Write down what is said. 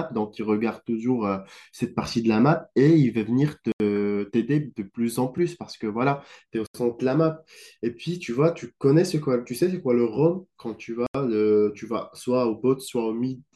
Donc, il regarde toujours euh, cette partie de la map et il va venir te, t'aider de plus en plus parce que voilà, tu es au centre de la map. Et puis, tu vois, tu connais ce quoi, tu sais c'est quoi le roam quand tu vas, le, tu vas soit au bot, soit au mid,